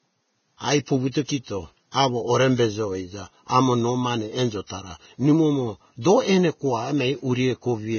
ai vuvuto kito awo orembejo ija. Amo no mane no enjo tara nimomo do enekoa emai pere uriea koviea